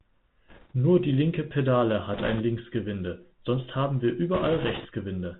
Nur die linke Pedale hat ein Linksgewinde, sonst haben wir überall Rechtsgewinde.